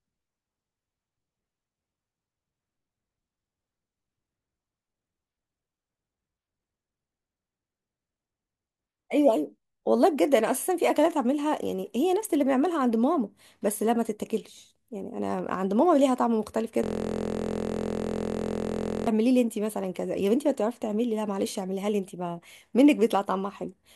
ايوه ايوه والله بجد انا اساسا في اكلات اعملها يعني هي نفس اللي بنعملها عند ماما بس لا ما تتاكلش يعني انا عند ماما ليها طعم مختلف كده اعملي لي انت مثلا كذا يا بنتي ما بتعرفي تعملي لا معلش اعمليها لي انت بقى منك بيطلع طعمها حلو